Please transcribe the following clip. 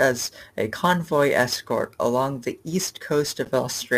as a convoy escort along the east coast of Australia.